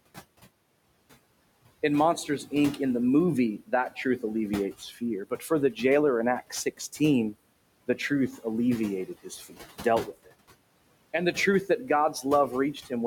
In Monsters Inc., in the movie, that truth alleviates fear. But for the jailer in Acts 16, the truth alleviated his fear, dealt with it. And the truth that God's love reached him